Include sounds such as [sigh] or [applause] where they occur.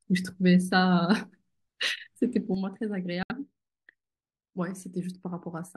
Et je trouvais ça, [laughs] c'était pour moi très agréable. Ouais, c'était juste par rapport à ça.